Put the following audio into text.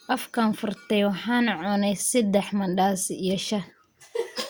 Afka furtay waxaan cunay saddex mandasi iyo shaah